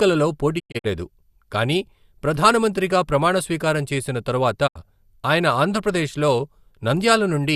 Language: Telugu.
ఎన్నికలలో పోటీ చేయలేదు, కానీ ప్రధానమంత్రిగా ప్రమాణ స్వీకారం చేసిన తరువాత, ఆయన ఆంధ్రప్రదేశ్ లో నంద్యాల నుండి